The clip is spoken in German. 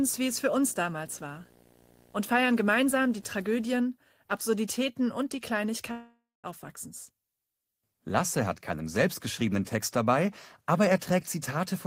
uns, wie es für uns damals war und feiern gemeinsam die Tragödien, Absurditäten und die Kleinigkeiten Aufwachsens. Lasse hat keinen selbstgeschriebenen Text dabei, aber er trägt Zitate von